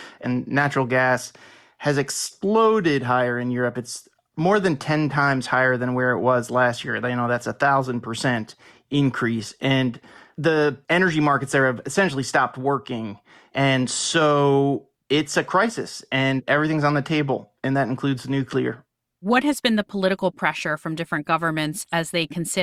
And natural gas has exploded higher in Europe. It's more than 10 times higher than where it was last year. You know, that's a thousand percent increase. And the energy markets there have essentially stopped working. And so it's a crisis and everything's on the table. And that includes nuclear. What has been the political pressure from different governments as they consider